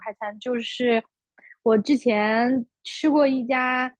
快餐，就是我之前吃过一家